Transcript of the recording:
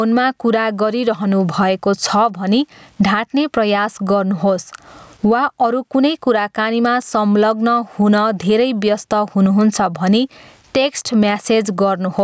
फोनमा कुरा गरिरहनुभएको छ भनी ढाँट्ने प्रयास गर्नुहोस्, वा अरू कुनै कुराकानीमा संलग्न हुन धेरै व्यस्त हुनुहुन्छ भनी टेक्स्ट म्यासेज गर्नुहोस्।